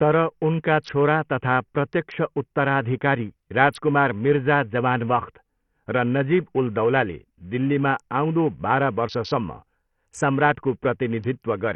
तर उनका छोरा तथा प्रत्यक्ष उत्तराधिकारी राजकुमार मिर्जा जवान बख्त र नजिब उल दौलाले दिल्लीमा आउँदो बाह्र वर्षसम्म सम्राटको प्रतिनिधित्व गरे।